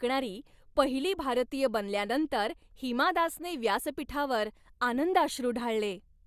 जिंकणारी पहिली भारतीय बनल्यानंतर हिमा दासने व्यासपीठावर आनंदाश्रू ढाळले.